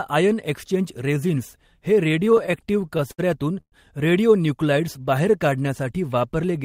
ion exchange resins हे radioactive कचऱ्यातून radionuclides बाहेर काढण्यासाठी वापरले